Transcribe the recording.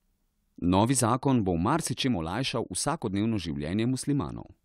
Novi zakon bo v marsičem olajšal vsakodnevno življenje muslimanov.